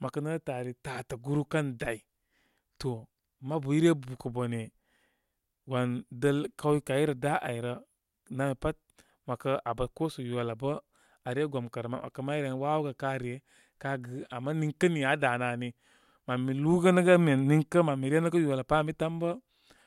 Mə 'wakə netə'tə' ari tatən guru kən day, to mabu i re bukə' bone wan dəl kayukai rə da' a'y rə. Nam ya pat mə 'wakə abə ko sə yola bə' are gom kə' rə, mə. Wakə ren wawogə ka re ka' gɨ. Ama niŋ aa danə ani, mən be lubarubar gənəgə niŋ kə mən be renəgə yola pa' ən bi tan bə'